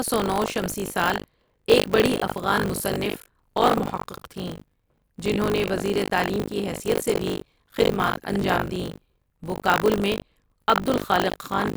۱۳۰۹ شمسی سال ایک بڑی افغان مصنف اور محقق تھیں جنہوں نے وزیر تعلیم کی حیثیت سے بھی خدمات انجام دیں وہ کابل میں عبدالخالق خان